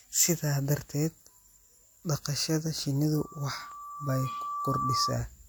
Sidaa darteed, dhaqashada shinnidu wax bay ku kordhisaa